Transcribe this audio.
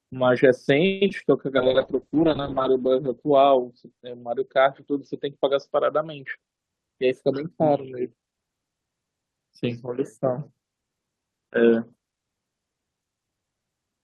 mais recentes, que é o que a galera procura, né? Mario Bros atual, é, Mario Kart, e tudo, você tem que pagar separadamente. E aí fica bem caro mesmo. Sim, olha só. É,